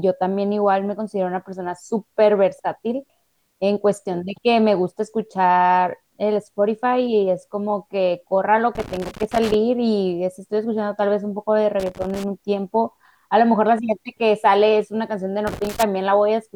yo también igual me considero una persona súper versátil en cuestión de que me gusta escuchar el Spotify y es como que corra lo que tenga que salir y si estoy escuchando tal vez un poco de reggaetón en un tiempo, a lo mejor la siguiente que sale es una canción de norteño y también la voy a